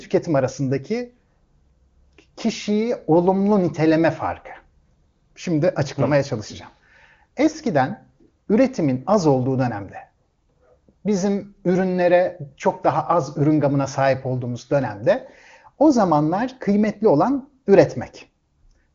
tüketim arasındaki kişiyi olumlu niteleme farkı. Şimdi açıklamaya çalışacağım. Eskiden üretimin az olduğu dönemde bizim ürünlere çok daha az ürün gamına sahip olduğumuz dönemde o zamanlar kıymetli olan üretmek.